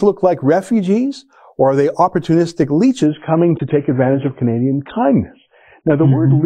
look like refugees, or are they opportunistic leeches coming to take advantage of Canadian kindness? Now, the mm-hmm. word